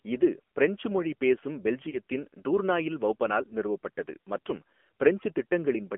இது ஃபிரெஞ்ச் மொழி பேசும் பெல்ஜியத்தின் டூர்னாயில் வௌபனால் நிறுவப்பட்டது மற்றும் ஃபிரெஞ்ச் திட்டங்களின்படி